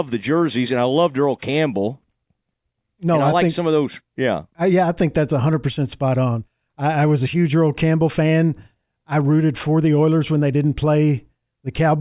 the jerseys, and I loved Earl Campbell. No, and I, I like think, some of those. Yeah. I, yeah, I think that's 100% spot on. I, I was a huge Earl Campbell fan. I rooted for the Oilers when they didn't play the